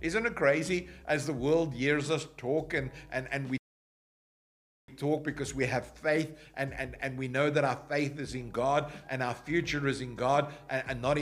Isn't it crazy? As the world hears us talk and, and, and we talk because we have faith and, and, and we know that our faith is in God and our future is in God and, and not